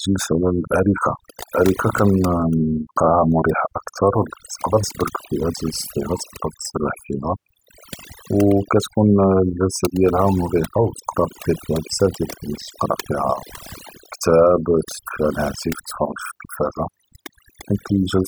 נג’לס עלא אלאריקה, אלאריקה כנתלקהא מריחה אכ’תאר ו ת’קדר תברק פיה ב’ז’וז סוואיע ו ת’קדר תסתראח פיה, ו כתקום אלג’לסה דיאלהא מריחה ו ת’קדר דיר פיה בזאף דיאל אלח’וואיג ת’קרא קיטאב תתספח אלטלפון, תתפרג’ פ התלויזה חית אלג’לסה